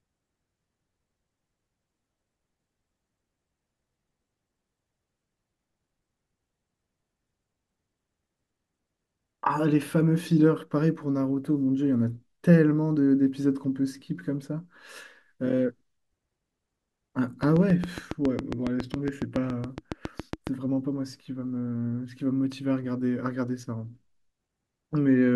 Ah, les fameux fillers, pareil pour Naruto, mon Dieu, il y en a tellement de- d'épisodes qu'on peut skip comme ça. Euh, ah, ah ouais, pff, ouais, bon, laisse tomber, c'est pas, c'est vraiment pas moi ce qui va me, ce qui va me motiver à regarder, à regarder ça. hein. Mais